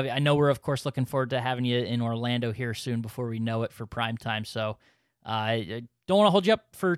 I know we're of course looking forward to having you in Orlando here soon before we know it for prime time. So uh, I don't want to hold you up for